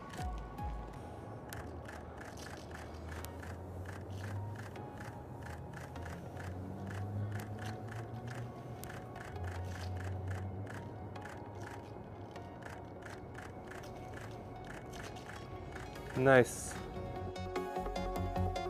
Nice.